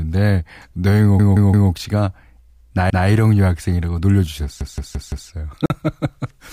노영옥 씨가 나이롱 유학생이라고 놀려주셨어요.